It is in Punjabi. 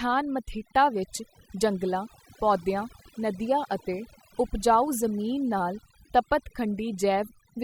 ਪਠਾਨ-ਮਥਿੱਟਾ ਵਿੱਚ ਜੰਗਲਾਂ, ਪੌਦੀਆਂ, ਨਦੀਆਂ ਅਤੇ ਉਪਜਾਊ ਜ਼ਮੀਨ ਨਾਲ ਤਪਤ ਖੰਡੀ ਜੈਵ